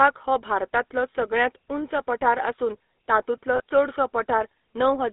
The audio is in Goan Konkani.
हो भारतांतलो सगळ्यांत ऊंच पठार आसून तातूंतलो चडसो पठार णव